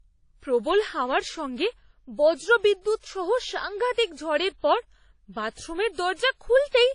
প্রবল হাওয়ার সঙ্গে বজ্রবিদ্যুৎ সহ সাঙ্ঘাতিক ঝড়ের পর বাথরুমের দরজা খুলতেই